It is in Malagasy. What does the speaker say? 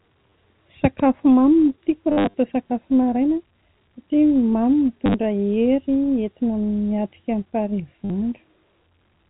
Sakafo mamy no tiako raha hatao sakafo maraina satria ny mamy mitondra hery entina miatrika ny mpahariva andro